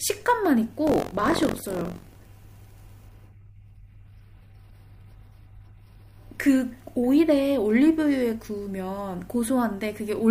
식감만 있고 맛이 없어요. 그 오일에 올리브유에 구우면 고소한데 그게